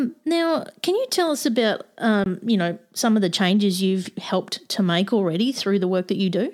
now, can you tell us about um, you know some of the changes you've helped to make already through the work that you do?